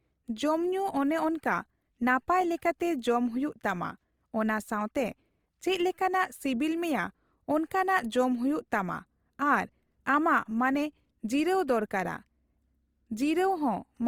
ᱡᱚᱢ ᱧᱩ ᱚᱱᱮ ᱚᱱᱠᱟ ᱱᱟᱯᱟᱭ ᱞᱮᱠᱟᱛᱮ ᱡᱚᱢ ᱦᱩᱭᱩᱜ ᱛᱟᱢᱟ ᱚᱱᱟᱥᱟᱣᱛᱮ ᱪᱮᱫᱞᱮᱠᱟᱱᱟᱜ ᱥᱤᱵᱤᱞ ᱢᱮᱭᱟ ᱚᱱᱠᱟᱱᱟᱜ ᱡᱚᱢ ᱦᱩᱭᱩᱜ ᱛᱟᱢᱟ ᱟᱨ ᱟᱢᱟᱜ ᱢᱟᱱᱮ ᱡᱤᱨᱟᱹᱣ ᱫᱚᱨᱠᱟᱨᱟ ᱡᱤᱨᱟᱹᱣ ᱦᱚᱸ